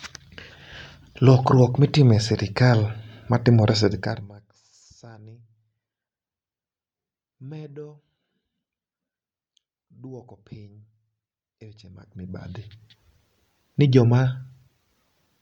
lokruok mitimo e sirikal matimore e sirikal masani medo duoko piny e weche mag mibadhi. Ni joma